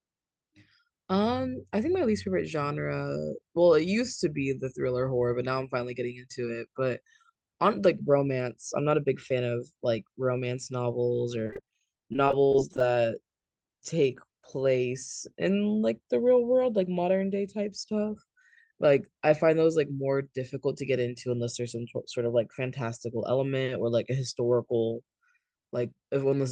Um, I think my least favorite genre, well, it used to be the thriller horror, but now I'm finally getting into it. But on like romance, I'm not a big fan of like romance novels or novels that take place in like the real world, like modern day type stuff. Like I find those like more difficult to get into unless there's some sort- sort of like fantastical element or like a historical like if- unless